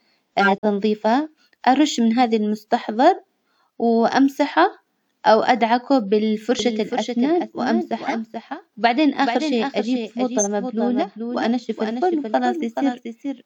تنظيفها، أرش من هذي المستحظر وأمسحه أو أدعكه بالفرشة الأسنان وأمسحه، وبعدين أخر شي أجيب فوطة مبلولة وأنشف الفرن، وخلاص يصير